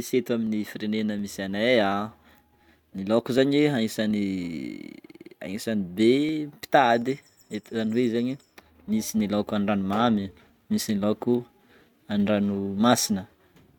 misy eto amin'ny firenena misy anay a. Ny laoko zegny agnisany agnisan'ny be mpitady eto zany hoe zegny misy ny laoko andranomamy, misy ny laoko andranomasina